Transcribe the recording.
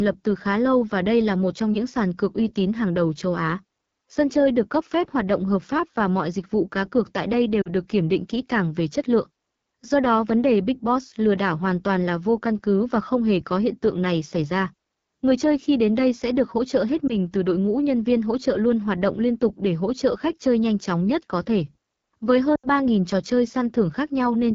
lập từ khá lâu và đây là một trong những sàn cược uy tín hàng đầu châu Á. Sân chơi được cấp phép hoạt động hợp pháp và mọi dịch vụ cá cược tại đây đều được kiểm định kỹ càng về chất lượng. Do đó, vấn đề Big Boss lừa đảo hoàn toàn là vô căn cứ và không hề có hiện tượng này xảy ra. Người chơi khi đến đây sẽ được hỗ trợ hết mình từ đội ngũ nhân viên hỗ trợ luôn hoạt động liên tục để hỗ trợ khách chơi nhanh chóng nhất có thể. Với hơn 3.000 trò chơi săn thưởng khác nhau nên